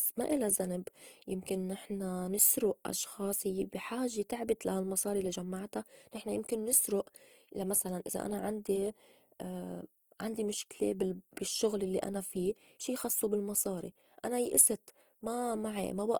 ما إلا زنِب يمكن نحن نسرُق أشخاص هيّ بي حاجة تعبت لا هالمصاري لا جمّعتا، نحن يمكن نسرُق لا مسلاً إذا أنا عندي- عندي مشكلة بال- بالشُّغل الّي أنا في شي خصّه بالمصاري أنا يأست ما معي ما بئ